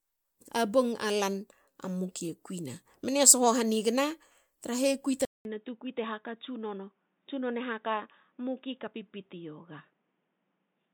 A bong a lan a miku e kuine. Mne soho hanigna trahe kui tan ne na tukui te haka tsunono. Tsunono e haka muki ka pipiti yoga